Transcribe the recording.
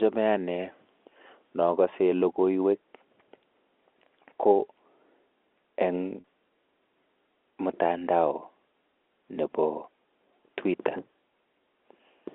ane nokase lokoiwek ko eng mutandao nebo Twitter